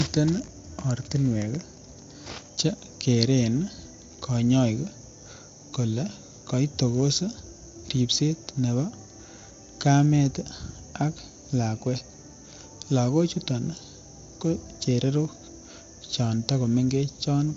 Miten ortinwek chekeren konyoik kolee koitokos ribset nebo kameet ak lakwet, lokochuton ko chererok chon tokomengech chon